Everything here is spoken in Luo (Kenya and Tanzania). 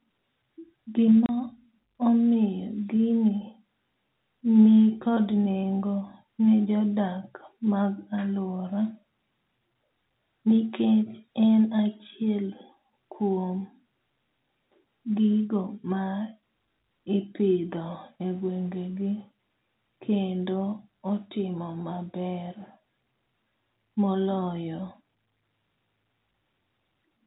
Gima omiyo gini nikod nengo ne jodak mag alwora nikech en achiel kuom gigo ma ipidho e gwengegi kendo otimo maber